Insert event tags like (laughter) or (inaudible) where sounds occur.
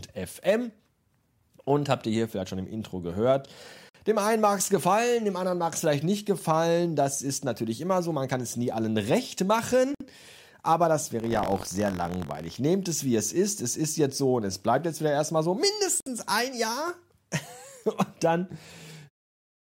und habt ihr hier vielleicht schon im Intro gehört. Dem einen mag es gefallen, dem anderen mag es vielleicht nicht gefallen. Das ist natürlich immer so, man kann es nie allen recht machen. Aber das wäre ja auch sehr langweilig. Nehmt es, wie es ist. Es ist jetzt so und es bleibt jetzt wieder erstmal so mindestens ein Jahr. (laughs) und dann schauen wir